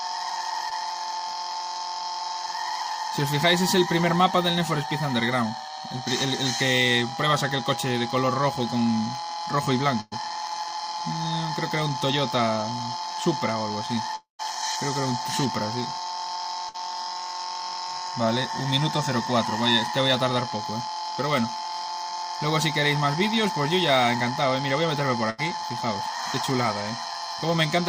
Si os fijáis, es el primer mapa del Need for Speed Underground. El, el, que pruebas aquel coche de color rojo con rojo y blanco. Mm, creo que era un Toyota Supra o algo así. Creo que era un Supra, sí. Vale, un minuto 04. Voy a, este voy a tardar poco, ¿eh? Pero bueno. Luego si queréis más vídeos, pues yo ya encantado, ¿eh? Mira, voy a meterme por aquí. Fijaos, qué chulada, ¿eh? Como me encanta